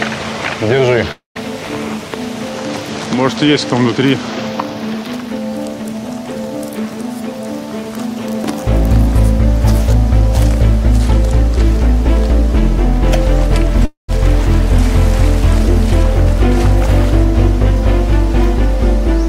Держи. Может, есть кто внутри.